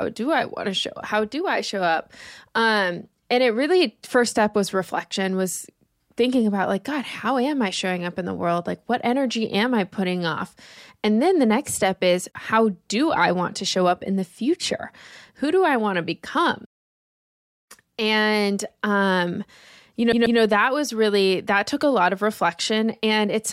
do I want to show how do I show up? Um and it really first step was reflection was thinking about like god, how am I showing up in the world? Like what energy am I putting off? And then the next step is how do I want to show up in the future? Who do I want to become? And um you know, that was really, that took a lot of reflection. And it's